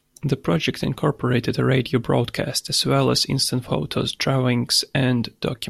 The project incorporated a radio broadcast, as well as instant photos, drawings and